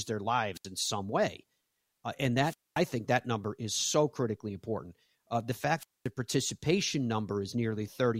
their lives in some way. Uh, and think that number is so critically important. Uh, the fact participation number is nearly